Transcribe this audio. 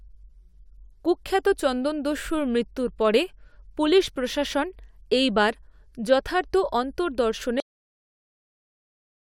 কূখ্যাত চন্দনদস্যুর মৃত্যুর পরে, পুলিশপ্রশাসন, এই বার, যথার্থ অন্তদর্র্শনে,